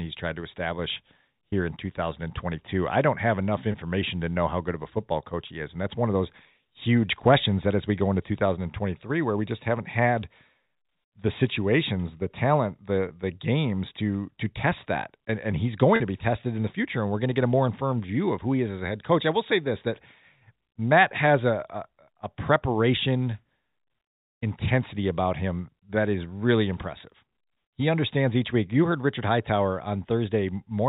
he's tried to establish here in 2022. I don't have enough information to know how good of a football coach he is. And that's one of those huge questions that as we go into 2023, where we just haven't had – the situations, the talent, the the games to to test that. And and he's going to be tested in the future, and we're going to get a more informed view of who he is as a head coach. I will say this that Matt has a a, a preparation intensity about him that is really impressive. He understands each week. You heard Richard Hightower on Thursday morning